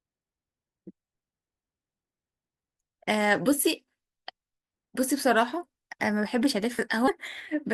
آه بصي بصي بصراحة أنا ما بحبش ألف بس- هو